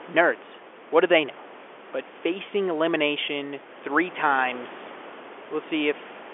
nerds, what do they know? But facing elimination three times, we'll see if,